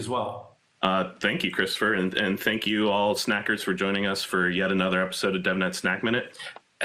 as well. Uh, thank you, Christopher, and, and thank you all snackers for joining us for yet another episode of DevNet Snack Minute.